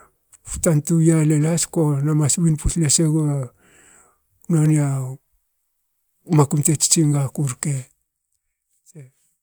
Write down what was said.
tantu yia lol has ko na mas win puts nasegua nonia makum te tsitsing gaku rke.